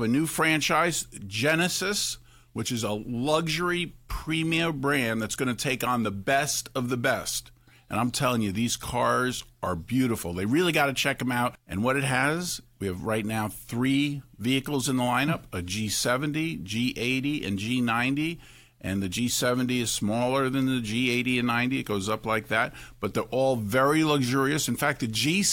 a new franchise, Genesis, which is a luxury premium brand that's going to take on the best of the best. And I'm telling you, these cars are beautiful. They really got to check them out. And what it has, we have right now three vehicles in the lineup a G70, G80, and G90. And the G70 is smaller than the G80 and 90. It goes up like that. But they're all very luxurious. In fact, the